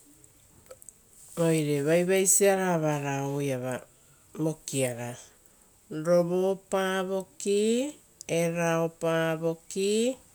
Oire vaivaisiara vara aueiava vokiara: rovopa voki eraopa voki